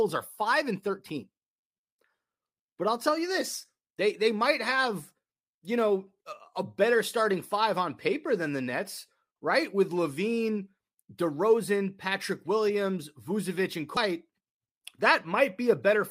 are five and 13. But I'll tell you this they, they might have, you know, a better starting five on paper than the Nets, right? With LaVine, DeRozan, Patrick Williams, Vucevic, and Coby White, that might be a better